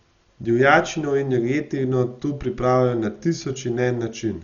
Divjačino in jagnjetino tu pripravljajo na tisoč in en način.